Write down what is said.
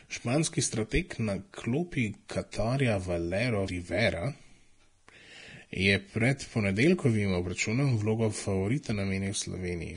Španski strateg na klopi Katarja Valero Rivera je pred ponedeljkovim obračunom vlogo favorita namenil Sloveniji.